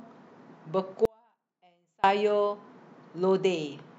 Berkuah Sayur Lodeh